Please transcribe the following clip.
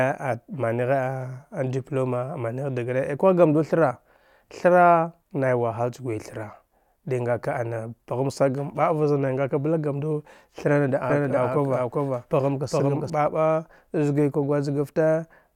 a manigh a diploma amanigh dgree ikwagh gamdu thra thra nai wahal cha guyi thra dingaka ana pgham sagam ɓaɓ va zane nga ka blak gamdu thra nada auka va pgham ka sagam baba zugwi ka gwajgafte